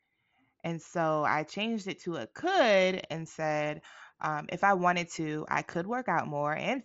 And so I changed it to a could and said, um, if I wanted to, I could work out more and